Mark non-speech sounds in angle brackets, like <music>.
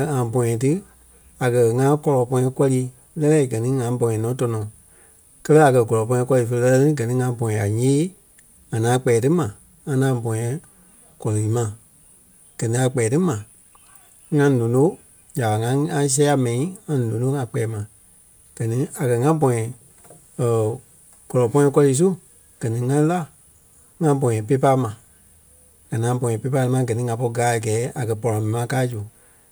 ŋa bɔ̃yɛ ti a kɛ̀ ŋa kɔlɔ pɔ̃yɛ kɔli lɛ́lɛɛ gɛ ni ŋa bɔ̃yɛ nɔ tɔnɔ. Kɛlɛ a kɛ̀ kɔlɔi pɔ̃yɛ kɔli fé lɛlɛ ní gɛ ni ŋa bɔ̃yɛ a ńyee ŋa ŋaŋ kpɛɛ ti ma ŋa ŋaŋ bɔ̃yɛ kɔlii ma. Gɛ ni a kpɛɛ ti ma ŋá nono nya ɓa ŋa- ŋa sia mɛi ŋa nono ŋa kpɛɛ ma gɛ ni a kɛ̀ ŋa bɔ̃yɛ <hesitation> kɔlɔ pɔ̃yɛ kɔli su gɛ ni ŋa lí la ŋa bɔ̃yɛ pay pa ma. ŋa ŋaŋ bɔ̃yɛ pay pa ma gɛ ni ŋa pɔri gáa a gɛɛ a kɛ̀ pɔra mɛni ma káa zu.